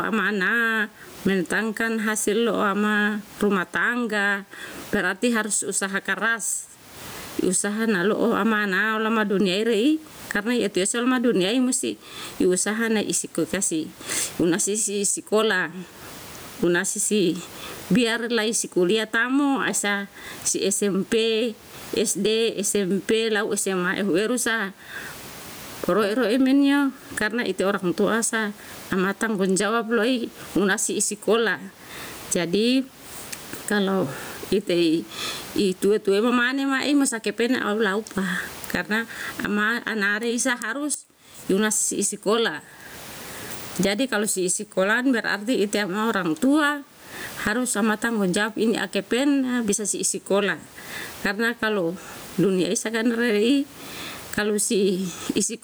ama ana, mendatangkan hasil lo'o ama rumah tangga berarti harus usaha karas, usaha na lo'o ama anao lama duniyai rei, karna etuisa lama duniyai musti i usahai na isi kulkasi unasisi sekolah, unasisi biar lai si kuliah tam mo asal si smp, sd, smp, lau sma ehuweru sa roe roe men yo karna ite orang tua sa, ama tanggung jawab lo'i unasi isikolah jadi kalau itei ituwe tuwe me mane mai masa kepen na ao laupa, karna ama anareisa harus yuna si isikolah, jadi kalu si isikolan berarti ite ama orang tua, harus ama tanggung jawab ini a kepen na bisa si isikolah, karna kalu duniyai sekarang re'i, kalu si isikolah